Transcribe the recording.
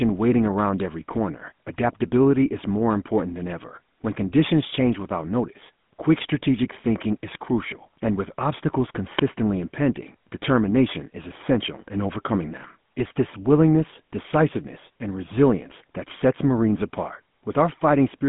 waiting around every corner, adaptability is more important than ever. When conditions change without notice, quick strategic thinking is crucial, and with obstacles consistently impending, determination is essential in overcoming them. It's this willingness, decisiveness, and resilience that sets Marines apart. With our fighting spirit,